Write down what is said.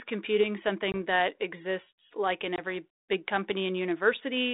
computing something that exists like in every big company and university?